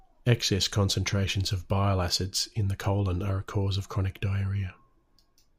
Excess concentrations of bile acids in the colon are a cause of chronic diarrhea.